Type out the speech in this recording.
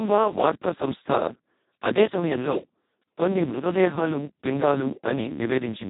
వార్తా సంస్థ, అదే సమయంలో, కొన్ని మృతదేహాలు పిండాలు అని నివేదించింది.